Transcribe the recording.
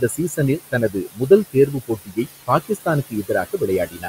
சீசனில் தனது முதல் தேர்வு போட்டியை பாகிஸ்தானுக்கு எதிராக விளையாடினார்.